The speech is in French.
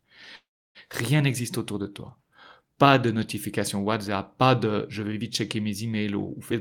Rien n'existe autour de toi. Pas de notification WhatsApp, pas de je vais vite checker mes emails ou